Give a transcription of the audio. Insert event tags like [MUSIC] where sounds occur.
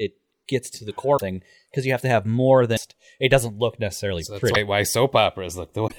it gets to the core something because you have to have more than just it doesn't look necessarily so that's pretty. why why soap operas look the [LAUGHS]